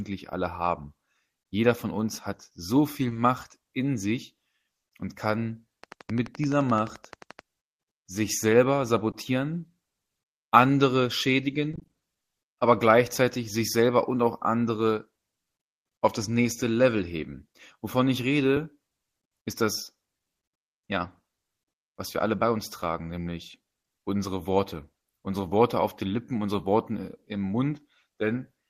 eigentlich alle haben. Jeder von uns hat so viel Macht in sich und kann mit dieser Macht sich selber sabotieren, andere schädigen aber gleichzeitig sich selber und auch andere auf das nächste Level heben. Wovon ich rede, ist das, ja, was wir alle bei uns tragen, nämlich unsere Worte. Unsere Worte auf den Lippen, unsere Worte im Mund, denn